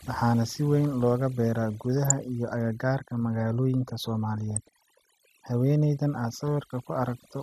waxaa nah siweyn looga beera gudaha iyo agagaarka malgaloyinka somaliyeed, haweneeydan aad sawirka kuaragto